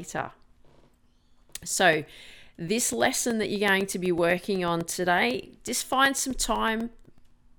later. So, this lesson that you're going to be working on today, just find some time